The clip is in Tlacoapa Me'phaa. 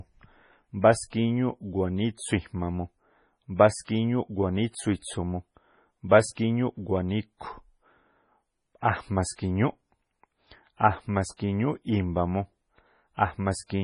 mbáskíñúꞌ gu̱wa̱ꞌ nítsu i̱jma̱mu, mbáskíñúꞌ gu̱wa̱ꞌ nítsu itsu̱mu, mbáskíñúꞌ gu̱wa̱ꞌ nítsu i̱khu̱mu, ajma̱ ski̱ñúꞌ, ajma̱ ski̱ñúꞌ i̱mbamu, ajma̱